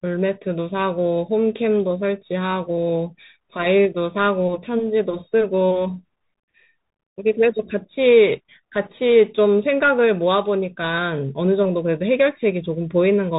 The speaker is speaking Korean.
물매트도 사고 홈캠도 설치하고 과일도 사고 편지도 쓰고 우리 그래도 같이 같이 좀 생각을 모아보니까 어느 정도 그래도 해결책이 조금 보이는 것